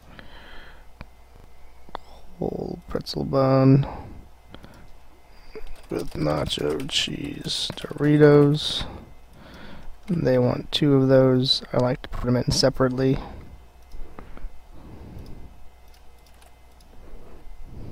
Whole pretzel bun with nacho cheese Doritos. They want two of those. I like to put them in separately.